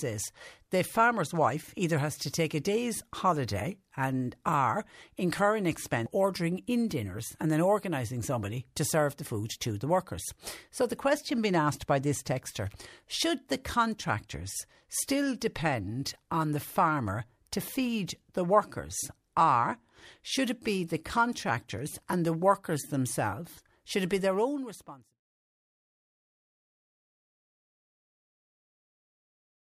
is the farmer's wife either has to take a day's holiday and are incurring expense ordering in dinners and then organising somebody to serve the food to the workers. So the question being asked by this texter should the contractors still depend on the farmer to feed the workers? Are should it be the contractors and the workers themselves? Should it be their own responsibility to provide food for themselves? The listener said at the end of the day, tractors now